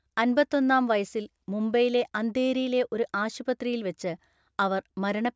അന്‍പത്തൊന്നാം വയസ്സിൽ മുംബൈയിലെ അന്ധേരിയിലെ ഒരു ആശുപത്രിയിൽ വച്ച് അവർ മരണപ്പെട്ടു.